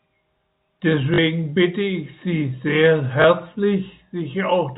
Deswegen bitte ich Sie sehr herzlich, sich auch